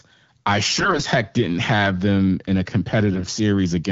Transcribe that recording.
I sure as heck didn't have them in a competitive series against